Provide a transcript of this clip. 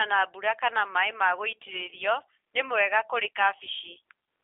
na mbura kana maĩ ma gũitĩrĩrio nĩmwega kũrĩ kabeci.